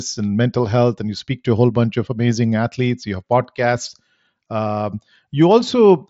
and mental health, and you speak to a whole bunch of amazing athletes. You have podcasts. Um, you also